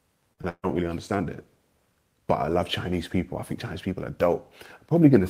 and I don't really understand it, but I love Chinese people, I think Chinese people are dope. I'm probably going to